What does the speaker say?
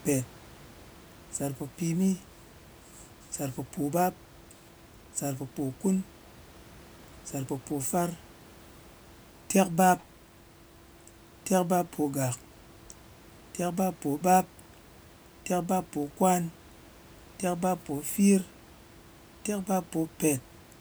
sarpopimi, sarpopobap, sarpopokun, sarpopofar, tekbap. Tekbappogak, tekbappobap, tekpappokwan, tekbapofir, tekbappopet,